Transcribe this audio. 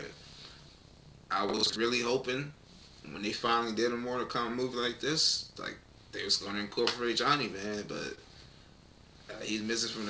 Like, I was really hoping when they finally did a Mortal Kombat movie like this, like they was gonna incorporate Johnny, man. But uh, he's missing from the